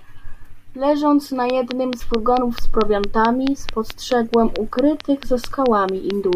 "„Leżąc na jednym z furgonów z prowiantami, spostrzegłem ukrytych za skałami